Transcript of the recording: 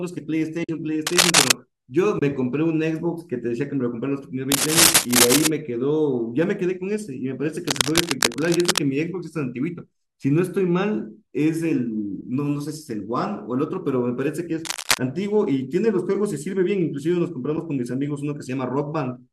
es que PlayStation, PlayStation, pero yo me compré un Xbox que te decía que me lo compré a los primeros 20 años y de ahí me quedó, ya me quedé con ese y me parece que se juega espectacular y eso que mi Xbox es antiguito. Si no estoy mal, es el, no, no sé si es el One o el otro, pero me parece que es antiguo y tiene los juegos y sirve bien. Inclusive nos compramos con mis amigos uno que se llama Rock Band,